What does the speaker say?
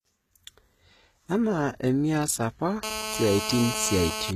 Enaa emias apa siatin siatin.